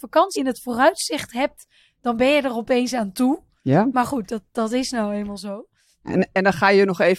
vakantie in het vooruitzicht hebt, dan ben je er opeens aan toe. Ja. Maar goed, dat, dat is nou eenmaal zo. En, en dan ga je nog even